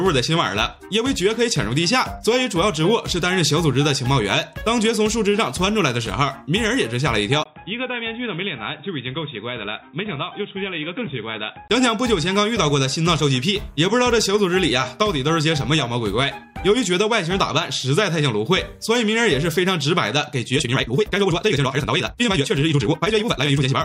物的新玩意儿了。因为蕨可以潜入地下，所以主要职务是担任小组织的情报员。当蕨从树枝上窜出来的时候，鸣人也是吓了一跳。一个戴面具的没脸男就已经够奇怪的了，没想到又出现了一个更奇怪的。想想不久前刚遇到过的心脏收集癖，也不知道这小组织里呀到底都是些什么妖魔鬼怪。由于觉得外形打扮实在太像芦荟，所以鸣人也是非常直白的给蕨取名为芦荟。该说不说，这个形容。还是很到位的，毕竟白绝确实是一株植物，白绝一部分来源于柱间细胞，